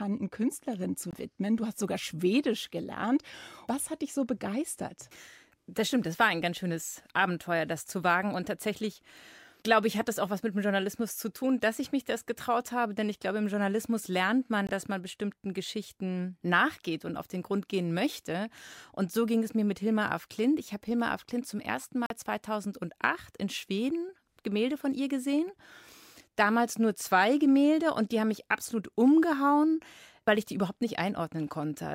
Künstlerin zu widmen. Du hast sogar Schwedisch gelernt. Was hat dich so begeistert? Das stimmt, das war ein ganz schönes Abenteuer, das zu wagen. Und tatsächlich, glaube ich, hat das auch was mit dem Journalismus zu tun, dass ich mich das getraut habe. Denn ich glaube, im Journalismus lernt man, dass man bestimmten Geschichten nachgeht und auf den Grund gehen möchte. Und so ging es mir mit Hilma af Klint. Ich habe Hilma af Klint zum ersten Mal 2008 in Schweden Gemälde von ihr gesehen damals nur zwei Gemälde und die haben mich absolut umgehauen weil ich die überhaupt nicht einordnen konnte.